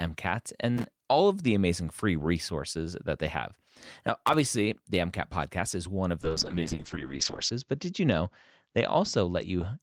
MCAT and all of the amazing free resources that they have. Now, obviously, the MCAT podcast is one of those amazing free resources, but did you know they also let you